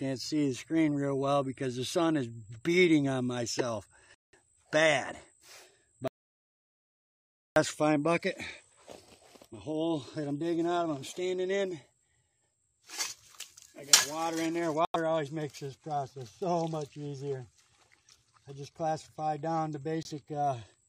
can't see the screen real well because the sun is beating on myself. Bad. But classifying bucket. My hole that I'm digging out of, I'm standing in. I got water in there. Water always makes this process so much easier. I just classify down the basic uh,